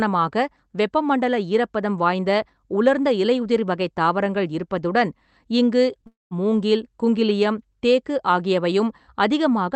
பிரதானமாக வெப்பமண்டல ஈரப்பதம் வாய்ந்த உலர்ந்த இலையுதிர் வகைத் தாவரங்கள் இருப்பதுடன் இங்கு மூங்கில், குங்கிலியம், தேக்கு ஆகியவையும் அதிகமாகக்